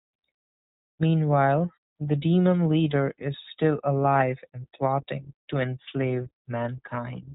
Meanwhile, the Demon leader is still alive and plotting to enslave mankind.